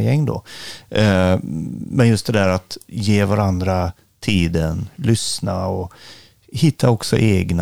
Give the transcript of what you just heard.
gäng då. Eh, men just det där att ge varandra tiden, lyssna och hitta också egna